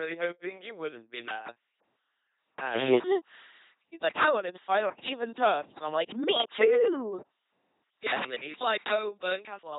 really hoping you wouldn't be nerfed. Uh, He's like, I wanted to fight on even terms, and I'm like, me too. Yeah, mm. and then mm. he's like, "Oh, Bernkastel, I'll